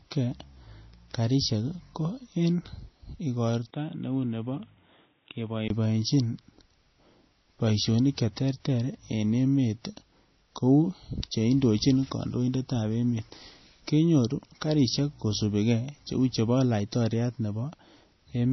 karisiek ko en igorto neu nebo keboiboenjin boisionik che terter en emet kou che indochin kandoindetab emet kenyoru karisiek kosubike cheu chebo laitoriat nebo